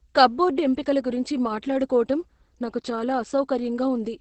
Cupboard ఎంపికల గురించి మాట్లాడుకోవటం నాకు చాలా అసౌకర్యంగా ఉంది.